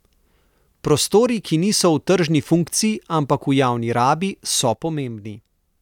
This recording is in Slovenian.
Prostori, ki niso v tržni funkciji, ampak v javni rabi, so pomembni.